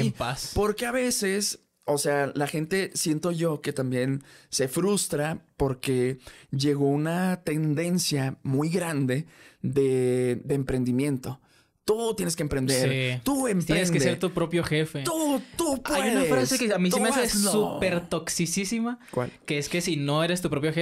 En paz. Porque a veces o sea, la gente siento yo que también se frustra porque llegó una tendencia muy grande de, emprendimiento. Tú tienes que emprender. Tú emprendes. Tienes que ser tu propio jefe. Tú, tú puedes. Hay una frase que a mí sí me hace súper toxicísima. ¿Cuál? Que es que si no eres tu propio